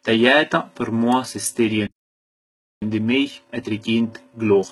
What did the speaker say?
Te jeta për mua sistirjën dy mijë e tri qint gluhë